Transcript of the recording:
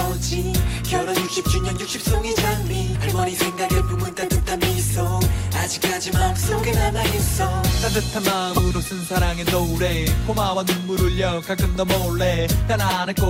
할아버지 결혼 60주년 60송이 장미 할머니 생각에 품은 따뜻 아직까지 마음속에 남아있어 따뜻한 마음으로 쓴 사랑의 노래 고마워 눈물 흘려 가끔 너 몰래 변하진 않을 거야